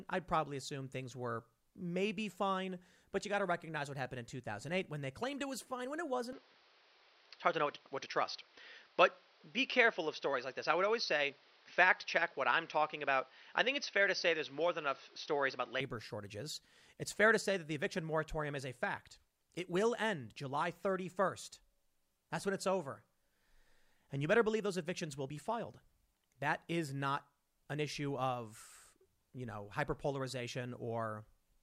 I'd probably assume things were maybe fine, but you got to recognize what happened in 2008 when they claimed it was fine when it wasn't. It's hard to know what to, what to trust. But be careful of stories like this. I would always say, fact check what I'm talking about. I think it's fair to say there's more than enough stories about labor shortages. It's fair to say that the eviction moratorium is a fact. It will end July 31st. That's when it's over. And you better believe those evictions will be filed. That is not an issue of, you know, hyperpolarization or